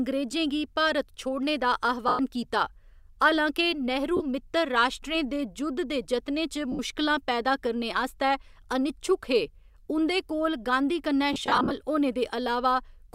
अंग्रेजें गी भारत छोड़ने दा आह्‌वान कीता, हालां के नेहरू मित्तर राश्ट्रें दे जुद्ध दे जतनें च मुश्किलां पैदा करने आस्तै अनिच्छुक हे, उं'दे कोल गांधी कन्नै शामल होने दे अलावा